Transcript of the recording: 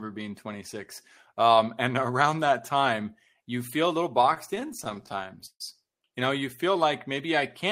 being 26. Um, and around that time, you feel a little boxed in sometimes. You know, you feel like maybe I can't